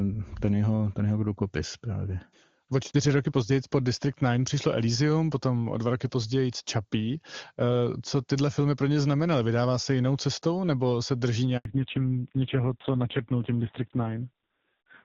ten jeho, ten jeho rukopis právě. O čtyři roky později po District 9 přišlo Elysium, potom o dva roky později Čapí. Co tyhle filmy pro ně znamenaly? Vydává se jinou cestou nebo se drží nějak něčím, něčeho, co načrtnul tím District 9?